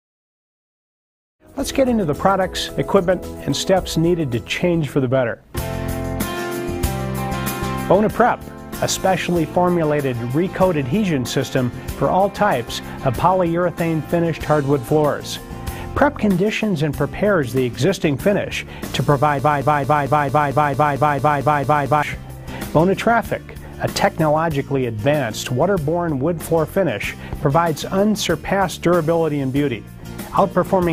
Let's get into the products, equipment, and steps needed to change for the better. Bona Prep, a specially formulated recoat adhesion system for all types of polyurethane finished hardwood floors. Prep conditions and prepares the existing finish to provide finish. Bona Traffic, a technologically advanced waterborne wood floor finish, provides unsurpassed durability and beauty outperforming